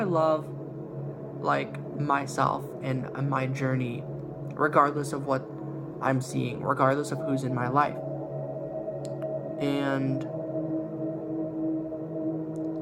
love like myself and my journey regardless of what I'm seeing, regardless of who's in my life? And